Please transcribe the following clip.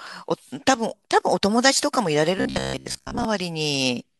お、多分、多分お友達とかもいられるんじゃないですか、周りに。